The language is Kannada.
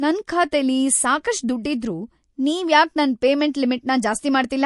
ನನ್ ಖಾತೆಲಿ ಸಾಕಷ್ಟ್ ದುಡ್ಡಿದ್ರೂ ನೀವ್ಯಾಕ್ ನನ್ ಪೇಮೆಂಟ್‌ ಲಿಮಿಟ್‌ನ ಜಾಸ್ತಿ ಮಾಡ್ತಿಲ್ಲ?